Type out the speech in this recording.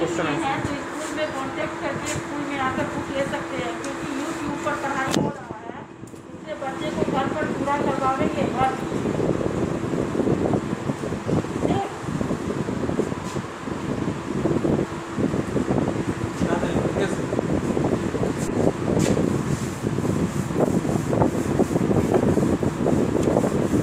question है तो school में कॉन्टेक्ट करके स्कूल में आकर बुक ले सकते हैं क्योंकि यूट्यूब पर पढ़ाई हो रहा है इससे बच्चे को घर पर पूरा के बाद